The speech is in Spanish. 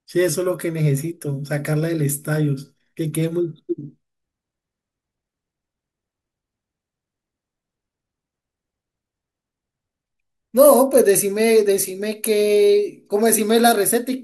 sí, eso es lo que necesito, sacarla del estadio, que quede muy... No, pues decime, decime que, como decime la receta y